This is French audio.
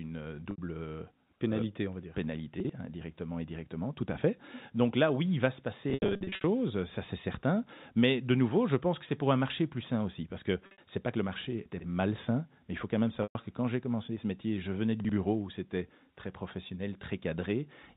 une double Pénalité, on va dire. Pénalité, hein, directement et directement, tout à fait. Donc là, oui, il va se passer euh, des choses, ça c'est certain. Mais de nouveau, je pense que c'est pour un marché plus sain aussi, parce que c'est pas que le marché était malsain, mais il faut quand même savoir que quand j'ai commencé ce métier, je venais du bureau où c'était très professionnel, très cadré,